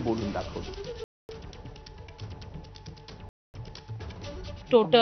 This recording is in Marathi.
बोलून दाखवली टोटल